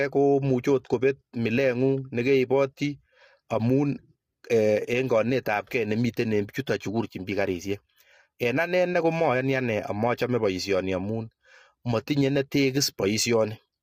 akot kopet milengung neke ipoti amun kainetabgee nemitei en biichutochu kurchin biik karisiek, en anee komayanii ane amachomei boisioni amun matinyei tekis boisioni.